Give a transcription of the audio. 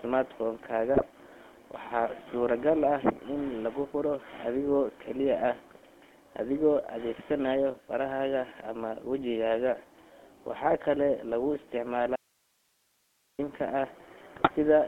smartphone-kaaga, waxaa suuragal ah in laguu furo adigoo kaliya ah, adigoo adeegsanaaya farahaaga ama wajigaaga. Waxaa kaloo lagu isticmaalaa muhiimka ah sida